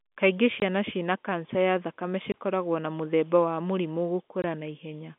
Kaingĩ ciana cina kanca ya thakame cikoragwo na mũthemba wa mũrimũ gũkũra naihenya.